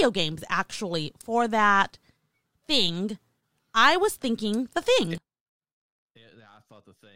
games actually for that thing I was thinking the thing. It, I thought the thing